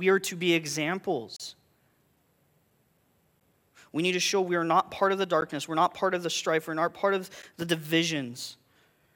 are to be examples. We need to show we are not part of the darkness. We're not part of the strife. We're not part of the divisions.